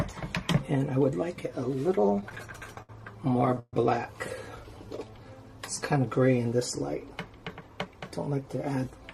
like it a little more black. It's kind of gray in this light. Don't like to add